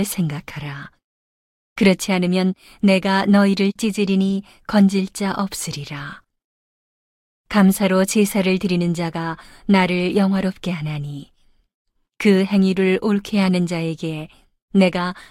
생각하라. 그렇지 않으면 내가 너희를 찌질이니 건질 자 없으리라. 감사로 제사를 드리는 자가 나를 영화롭게 하나니, 그 행위를 옳게 하는 자에게 내가